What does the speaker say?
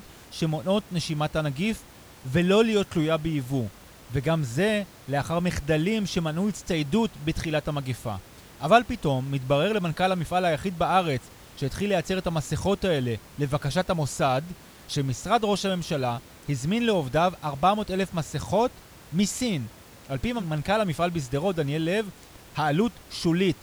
שמונעות נשימת הנגיף ולא להיות תלויה ביבוא. וגם זה לאחר מחדלים שמנעו הצטיידות בתחילת המגפה. אבל פתאום מתברר למנכ"ל המפעל היחיד בארץ שהתחיל לייצר את המסכות האלה לבקשת המוסד, שמשרד ראש הממשלה הזמין לעובדיו 400 אלף מסכות מסין. על פי מנכ"ל המפעל בשדרות, דניאל לב, העלות שולית,